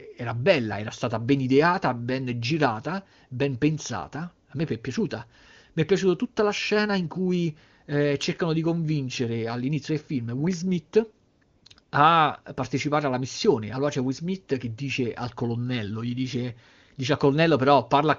era bella, era stata ben ideata, ben girata, ben pensata. A me è piaciuta. Mi è piaciuta tutta la scena in cui eh, cercano di convincere all'inizio del film Will Smith a partecipare alla missione. Allora c'è Will Smith che dice al colonnello, gli dice, dice al colonnello però, parla,